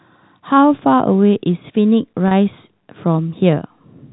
how far away is Phoenix Rise from here